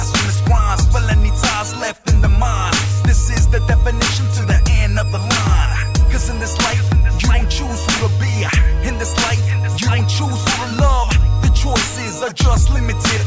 blasphemous crimes, but any ties left in the mind. This is the definition to the end of the line. Cause in this life, you don't choose who to be. In this life, you don't choose who to love. The choices are just limited.